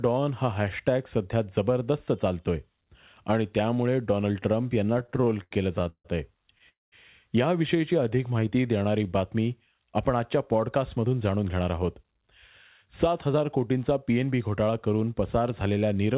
don हा हॅशटॅग सध्या जबरदस्त चालतोय आणि त्यामुळे डोनाल्ड ट्रम्प यांना ट्रोल केलं जात आहे याविषयीची अधिक माहिती देणारी बातमी आपण आजच्या पॉडकास्टमधून जाणून घेणार आहोत सात हजार कोटींचा पी एन बी घोटाळा करून पसार झालेल्या नीरव